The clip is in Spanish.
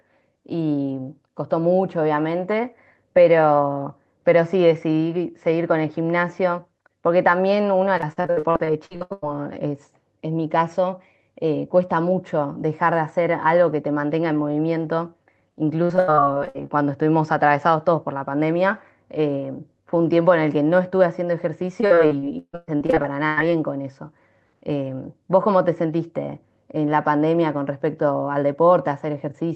y costó mucho, obviamente, pero, pero sí decidí seguir con el gimnasio, porque también uno al hacer deporte de chico, como es, es mi caso, eh, cuesta mucho dejar de hacer algo que te mantenga en movimiento. Incluso eh, cuando estuvimos atravesados todos por la pandemia, eh, fue un tiempo en el que no estuve haciendo ejercicio y, y no me sentía para nada bien con eso. Em, ¿vos cómo te sentiste? en la pandemia con respecto al deporte, hacer ejercicio